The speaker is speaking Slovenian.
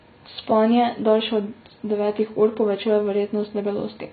Spanje, daljše od devetih ur, povečuje verjetnost debelosti.